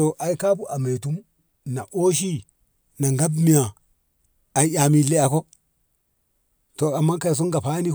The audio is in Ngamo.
ai kabu ame tum na oshi na gad miya ai eh milla ako to amma kaiso gafa ni